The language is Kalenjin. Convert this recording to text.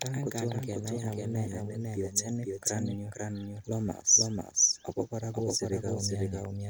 Angandan kotom kenai amune nenin pyogenic granulomas, obokora kosibi kaumianet.